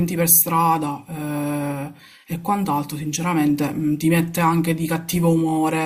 per strada, eh, e quant'altro, sinceramente, mh, ti mette anche di cattivo umore,